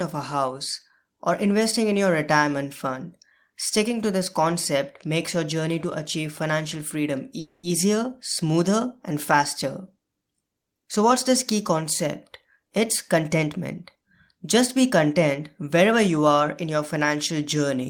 of a house, or investing in your retirement fund. Sticking to this concept makes your journey to achieve financial freedom easier, smoother, and faster. So, what's this key concept? It's contentment. Just be content wherever you are in your financial journey.